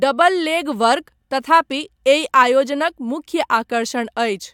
Double leg work, तथापि, एहि आयोजनक मुख्य आकर्षण अछि।